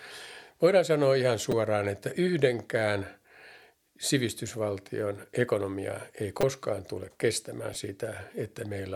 Voidaan sanoa ihan suoraan, että yhdenkään sivistysvaltion ekonomia ei koskaan tule kestämään sitä, että meillä